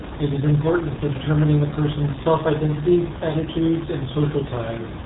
It is important for determining a person's self-identity, attitudes, and social ties.